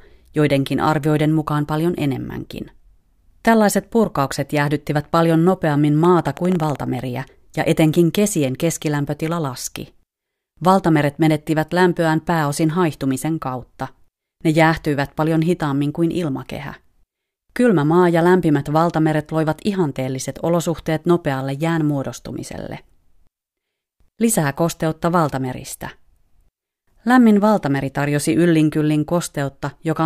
joidenkin arvioiden mukaan paljon enemmänkin. Tällaiset purkaukset jäähdyttivät paljon nopeammin maata kuin valtameriä, ja etenkin kesien keskilämpötila laski. Valtameret menettivät lämpöään pääosin haihtumisen kautta. Ne jäähtyivät paljon hitaammin kuin ilmakehä – Kylmä maa ja lämpimät valtameret loivat ihanteelliset olosuhteet nopealle jään muodostumiselle. Lisää kosteutta valtameristä. Lämmin valtameri tarjosi yllinkyllin kosteutta, joka